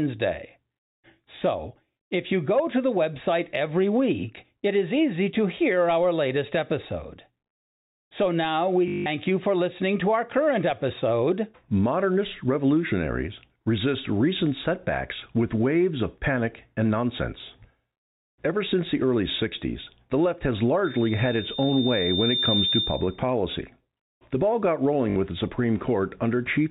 Wednesday. So, if you go to the website every week, it is easy to hear our latest episode. So now we thank you for listening to our current episode. Modernist revolutionaries resist recent setbacks with waves of panic and nonsense. Ever since the early 60s, the left has largely had its own way when it comes to public policy. The ball got rolling with the Supreme Court under Chief